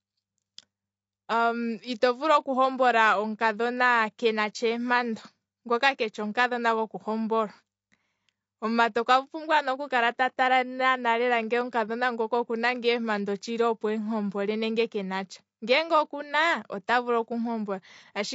ito vulu oku hombola omukadhona kena eempando, ngoka keshi omukadhona gokuhombola, omumati okwa pumbwa oku kala ta tala ngele omukadhona okuna ngaa eempando mboli nenge kenatsha, ngeenge okunatsha oto vulu okumuhombola, ashike